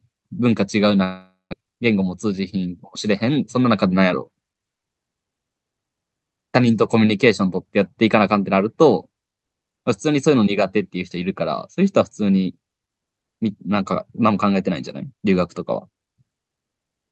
文化違う中言語も通じひんかもしれへん。そんな中でなんやろ。他人とコミュニケーション取ってやっていかなあかんってなると、まあ普通にそういうの苦手っていう人いるから、そういう人は普通に、みなんか、何も考えてないんじゃない留学とかは。